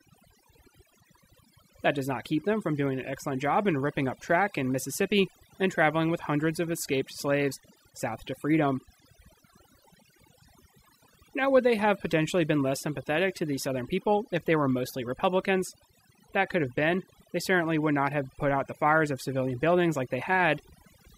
That does not keep them from doing an excellent job in ripping up track in Mississippi and traveling with hundreds of escaped slaves south to freedom. Now, would they have potentially been less sympathetic to the Southern people if they were mostly Republicans? That could have been. They certainly would not have put out the fires of civilian buildings like they had.